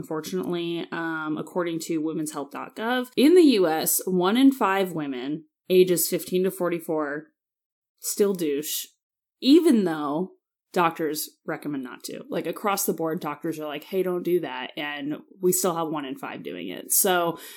unfortunately, um, according to womenshealth.gov, in the US, one in five women ages 15 to 44 still douche, even though doctors recommend not to. Like across the board, doctors are like, hey, don't do that. And we still have one in five doing it. So